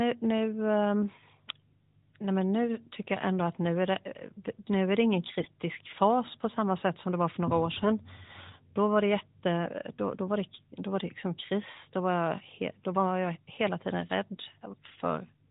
nu... nu um... Nej, men nu tycker jag ändå att nu är, det, nu är det ingen kritisk fas på samma sätt som det var för några år sedan. Då var det, jätte, då, då var det, då var det liksom kris. Då var, jag he, då var jag hela tiden rädd för